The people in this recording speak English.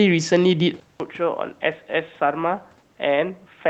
recently did a roadshow on S S Sarma and Fann